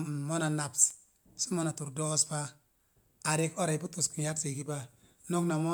mm mona naps sə mona tor do̱'o̱z pa, a rek ara ipu toskən yaksə eki pa. No̱k na moo